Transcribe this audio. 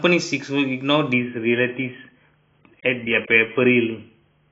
companies ignore these realities at their peril